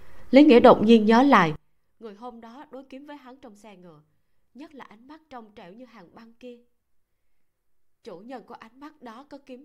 lý nghĩa đột nhiên nhớ lại người hôm đó đối kiếm với hắn trong xe ngựa nhất là ánh mắt trong trẻo như hàng băng kia chủ nhân của ánh mắt đó có kiếm